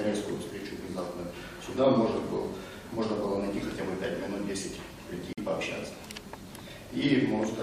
резкую встречу внезапную. Сюда можно было, можно было найти хотя бы 5 минут 10, прийти и пообщаться. И можно сказать,